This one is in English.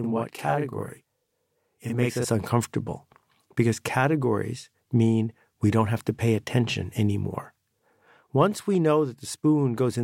in what category? It makes us uncomfortable because categories mean we don't have to pay attention anymore. Once we know that the spoon goes in